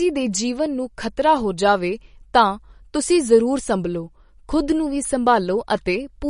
ਦੇ ਜੀਵਨ ਨੂੰ ਖ਼ਤਰਾ ਹੋ ਜਾਵੇ ਤਾਂ ਤੁਸੀਂ ਜ਼ਰੂਰ ਸੰਭਲ਼ੋ, ਖੁਦ ਨੂੰ ਵੀ ਸੰਭਾਲ਼ੋ ਅਤੇ